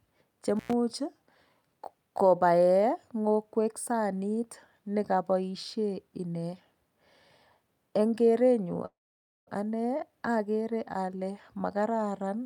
chemuch kobae ng'okwek sanit nekaboishe ine eng' kerenyu ane agere ale makararan